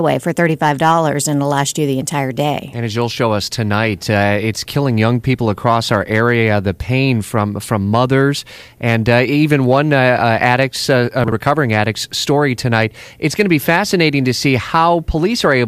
for $35 and it'll last you the entire day. And as you'll show us tonight, uh, it's killing young people across our area, the pain from, from mothers and uh, even one uh, uh, addict's, uh, recovering addict's story tonight. It's going to be fascinating to see how police are able